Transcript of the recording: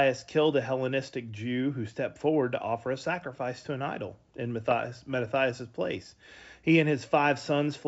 killed a Hellenistic Jew who stepped forward to offer a sacrifice to an idol in Mattathias' place. He and his five sons fled